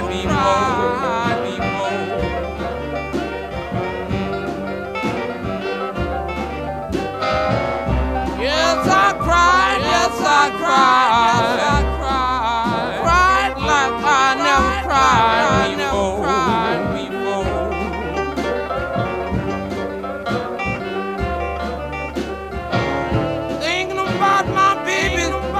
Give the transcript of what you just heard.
cried before. I cried, cried like I never cried before. Thinking about